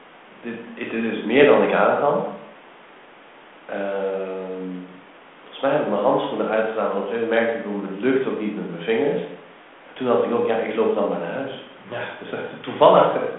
dit, dit is meer dan ik aan kan. Ehm, volgens mij heb ik mijn handschoenen uitgedaan. Maar op een gegeven moment merkte ik, oh, het lukt ook niet met mijn vingers toen dacht ik ook, ja, ik loop dan maar naar huis. Ja. Dus, eh, toevallig